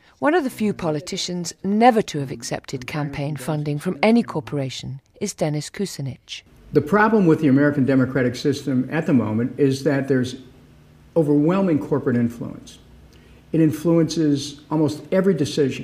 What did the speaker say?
One of the few politicians never to have accepted campaign funding from any corporation is Dennis Kucinich. The problem with the American democratic system at the moment is that there's overwhelming corporate influence. It influences almost every decision